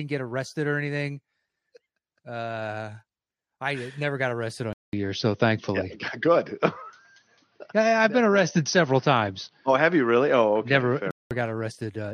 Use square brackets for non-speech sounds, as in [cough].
didn't get arrested or anything. Uh, I never got arrested on New Year's, so thankfully. Yeah, good. [laughs] yeah, I've been arrested several times. Oh, have you really? Oh, okay. Never, Fair never enough. got arrested. Uh,